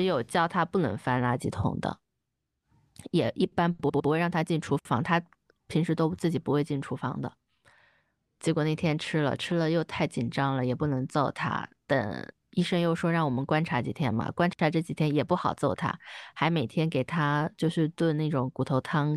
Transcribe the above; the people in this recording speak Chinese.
有教他不能翻垃圾桶的，也一般不会让他进厨房，他平时都自己不会进厨房的。结果那天吃了吃了又太紧张了，也不能揍他，等。医生又说让我们观察几天嘛，观察这几天也不好揍他，还每天给他就是炖那种骨头汤